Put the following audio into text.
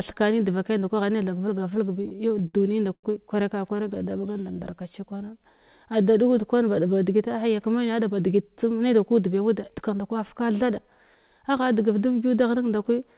thekanun devakai ndakwi agha nay tha kəvelgavelg yeu duniyin nda ku kwereka kwerekga ada ɗuwud kwan ba aɗaba degitt aya kamena aɗaba degit tsum nethei kud biya amuda kegh nda kwa fuka thaɗa agha degev davegyudagh nim dakwi